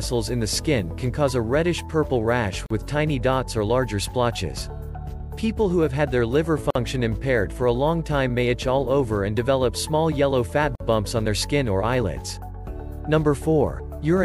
vessels in the skin can cause a reddish-purple rash with tiny dots or larger splotches. People who have had their liver function impaired for a long time may itch all over and develop small yellow fat bumps on their skin or eyelids. Number 4. Urine